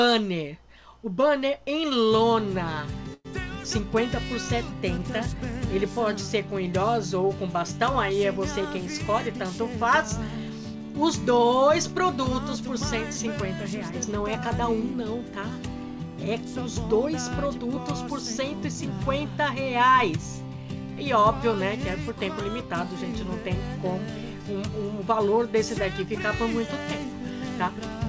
banner, o banner em lona, 50 por 70. Ele pode ser com ilhós ou com bastão, aí é você quem escolhe, tanto faz. Os dois produtos por 150 reais, não é cada um não, tá? É os dois produtos por 150 reais. E óbvio, né, que é por tempo limitado, gente, não tem como um, um valor desse daqui ficar por muito tempo, tá?